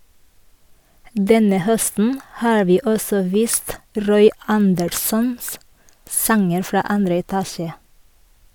Denne høsten har vi også vist Roy Anderssons "Sanger fra andre etasje".